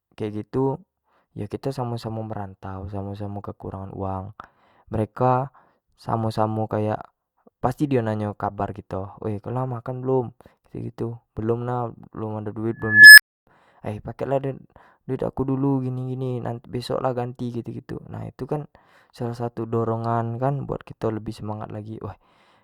kek gitu dan kito samo-samo merantau, samo-samo kekurangan uang, mereka samo-samo kayak pasti dio nanyo kabar kito, udah makan belum, belum lah, belum ado duit eh pake lah duit aku dulu gini-gini besok-lah ganti, gitu kan salah satu dorongan buat kito lebih semangat lagi, wah